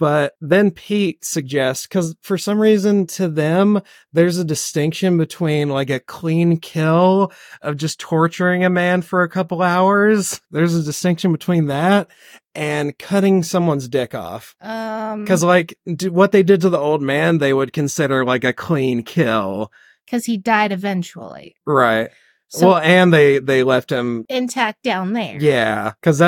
But then Pete suggests, because for some reason to them, there's a distinction between like a clean kill of just torturing a man for a couple hours. There's a distinction between that and cutting someone's dick off. Um, because like d- what they did to the old man, they would consider like a clean kill because he died eventually. Right. So well, and they they left him intact down there. Yeah, because